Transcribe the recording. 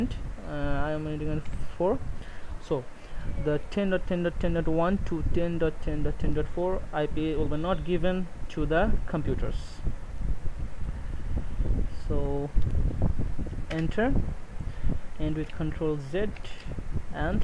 end uh, I am ending on 4 so the 10.10.10.1 to 10.10.10.4 IP will be not given to the computers so enter and with control Z and